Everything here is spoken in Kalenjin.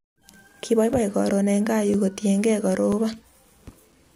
Kipoipoi karon en kaa yu kotienge karoban